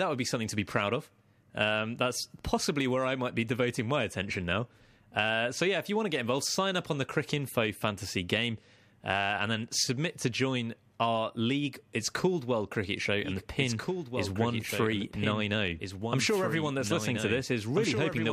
that would be something to be proud of. Um, that's possibly where I might be devoting my attention now. Uh, so yeah, if you want to get involved, sign up on the Cricinfo Fantasy game. Uh, and then submit to join our league. It's called World Cricket Show, and the pin is 1390. I'm sure everyone that's listening to this is really hoping that